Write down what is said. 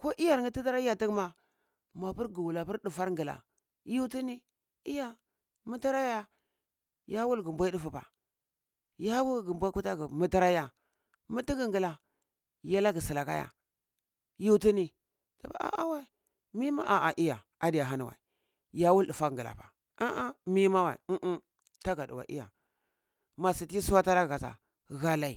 ko iyar nye tara yeh tineh mapar ge mulah datar ngala yhju tini iya muh tara eh ya mhul ga mnbwai dufu fa, ya mul ga mboi kutaga fa mhu tara yeh ya whul ga mboi kuta ga fa mutaraye muh taga ngala yi ena ga sulaka yah yah tini ah ah weh mi ma whe ah ah iya diye hani weh ya wul dufaga ngala ah ah mimaweh iye masi tiyi suwati anage haney